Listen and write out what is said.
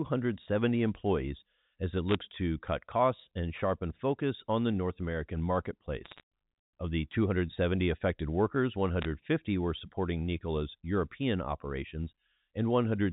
270 employees as it looks to cut costs and sharpen focus on the North American marketplace. Of the 270 affected workers, 150 were supporting Nikola's European operations, and 120